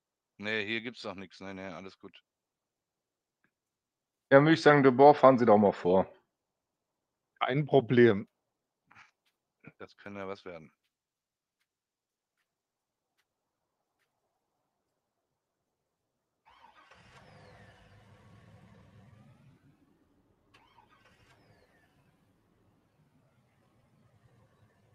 Nee, hier gibt's noch nichts. Nee, nee, alles gut. Ja, würde ich sagen, Debord, fahren Sie doch mal vor. Kein Problem. Das könnte ja was werden.